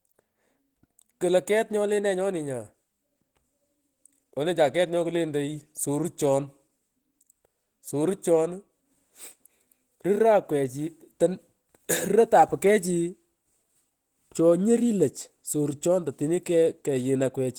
klo ket myole nee nyoni nya denjan ket nyokulentoy soruchon soruchon ruroy akwechi iii aah ruroy tapurachi chonyorilach sorchonta tani keghin akwechi